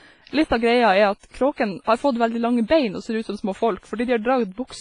Litt av greia er at kråkene har fått veldig lange bein og ser ut som små folk fordi de har dratt buksene